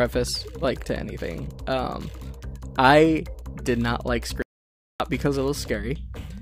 preface like to anything, um, I did not like Scream, not because it was scary,